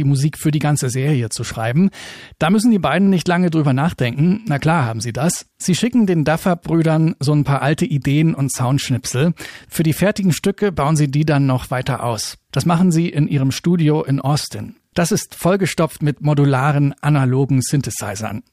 Musik für die ganze Serie zu schreiben. Da müssen die beiden nicht lange drüber nachdenken. Na klar haben sie das. Sie schicken den Duffer-Brüdern so ein paar alte Ideen und Soundschnipsel. Für die fertigen Stücke bauen sie die dann noch weiter aus. Das machen sie in ihrem Studio in Austin. Das ist vollgestopft mit modularen, analogen Synthesizern.